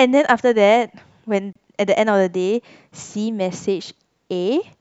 and then after that when at the end of the day C messaged A